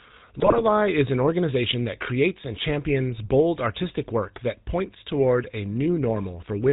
Lorelei is an organization that creates and champions bold artistic work that points toward a new normal for